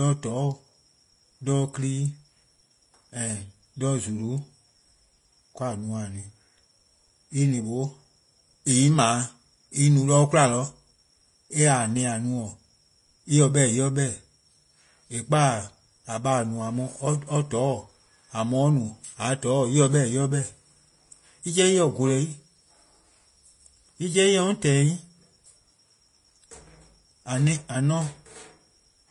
'toror' 'di, 'de 'kpa+ 'di, 'de :zulu 'di 'de :a no-dih :a-a' ne. En :ne :mlor en 'ble-a 'de 'kwla 'zorn, en ;ne :a-a' :ne :an no-a en se 'beh-dih: en 'ye 'beh-dih:. Eh 'kpa :a :baa' :or no-a on, :a :mor or no-a, or 'toror' 'dekorn: :a :mor or-a :a-a' 'toror' en se :korn en 'ye 'beh-dih. En 'jeh eh :se gweh-eh dih 'i, eh 'jeh en :se teneh' 'i, :a nor-a 'klei' :ple, or mor or :se-or keh :yeh-dih 'i, 'de ybei' or :ne-a 'de or mu :ne-'. 'De 'dlu bo or :ne-a 'de or :ne 'de